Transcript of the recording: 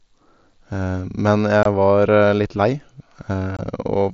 Men jeg var litt lei, og